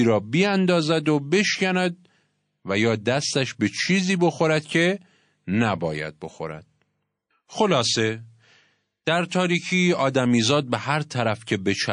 را بیاندازد و بشکند و یا دستش به چیزی بخورد که نباید بخورد. خلاصه در تاریکی آدمیزاد به هر طرف که به